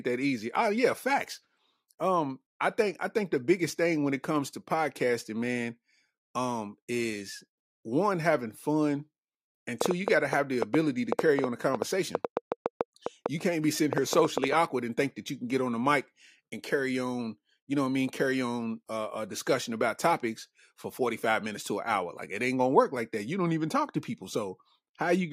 that easy. Oh yeah, facts. Um, I think I think the biggest thing when it comes to podcasting, man, um, is one having fun, and two, you got to have the ability to carry on a conversation. You can't be sitting here socially awkward and think that you can get on the mic and carry on, you know what I mean, carry on uh, a discussion about topics for 45 minutes to an hour. Like it ain't going to work like that. You don't even talk to people. So how you